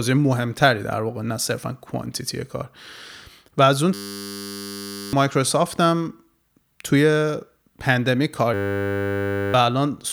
بازی مهمتری در واقع نه صرفا کوانتیتی کار و از اون مایکروسافت هم توی پندمیک کار الان